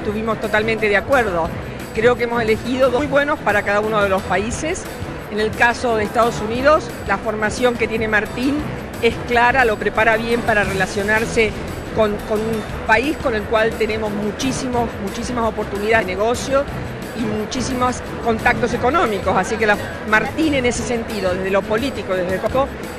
estuvimos totalmente de acuerdo. Creo que hemos elegido dos muy buenos para cada uno de los países. En el caso de Estados Unidos, la formación que tiene Martín es clara, lo prepara bien para relacionarse con, un país con el cual tenemos muchísimos, muchísimas oportunidades de negocio y muchísimos contactos económicos. Así que Martín en ese sentido, desde lo político, desde lo económico,